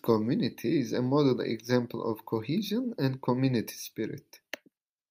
community is a model example of cohesion and community spirit.